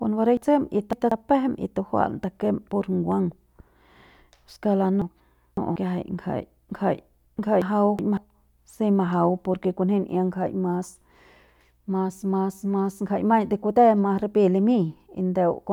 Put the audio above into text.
kon bareik tatsem y tapejem y tujua'am y takem pur nguang pus kauk lanu'u kiajai ngjai ngjai ngjai majau si majau por ke kunji n'ia ngjai mas mas mas mas ngjai maiñ de kute mas ripi limiñ y ndeu